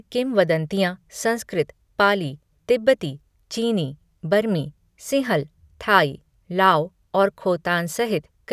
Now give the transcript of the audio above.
किंवदंतियाँ संस्कृत, पाली, तिब्बती, चीनी, बर्मी, सिंहल, थाई, लाओ और खोतान सहित